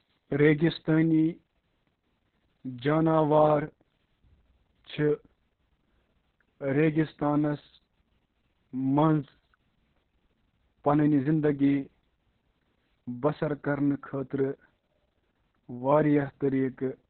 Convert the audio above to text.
ریگستانی جانورو چِھ انتہٲئی حالاتن منٛز زندٕ روزنہٕ خٲطرٕ واریاہ موافقت